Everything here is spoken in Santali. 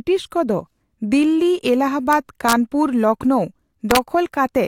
ᱵᱨᱤᱛᱤᱥ ᱠᱚᱫᱚ ᱫᱤᱞᱞᱤ, ᱮᱞᱟᱦᱟᱵᱟᱫ, ᱠᱟᱱᱯᱩᱨ, ᱞᱚᱠᱱᱳ ᱫᱚᱠᱷᱚᱞ ᱠᱟᱛᱮᱜ